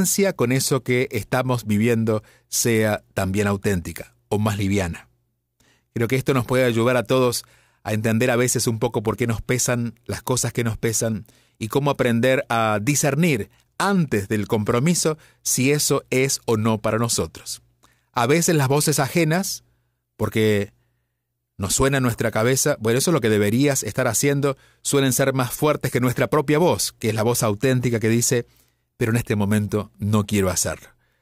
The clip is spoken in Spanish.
con eso que estamos viviendo sea también auténtica o más liviana. Creo que esto nos puede ayudar a todos a entender a veces un poco por qué nos pesan las cosas que nos pesan y cómo aprender a discernir antes del compromiso si eso es o no para nosotros. A veces las voces ajenas, porque nos suena en nuestra cabeza, bueno, eso es lo que deberías estar haciendo, suelen ser más fuertes que nuestra propia voz, que es la voz auténtica que dice, pero en este momento no quiero hacerlo.